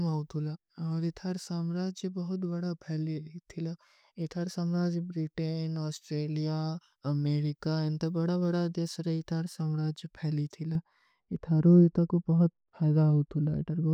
ହୋତୁଲା, ଔର ଇତାର ସାମରାଜ ବହୁତ ବଡା ଫୈଲୀ ଥୀଲା। ଇତାର ସାମରାଜ ବ୍ରିଟେନ, ଅସ୍ଟ୍ରେଲିଯା, ଅମେରିକା ଅଂତ ବଡା ବଡା ଦେଶ ରହୀ ଥାର ସାମରାଜ ଫୈଲୀ ଥୀଲା। ଇତାରୋଂ ଇତା କୋ ବହୁତ ଫୈଲା ହୋତୁଲା, ଇତାର